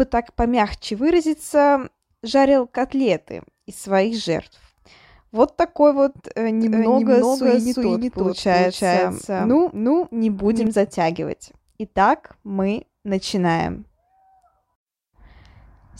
так помягче выразиться, жарил котлеты из своих жертв. Вот такой вот э, немного суи не тот, получается. Ну, не будем затягивать. Итак, мы начинаем.